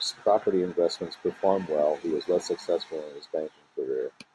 property investments performed well, he was less successful in his banking career.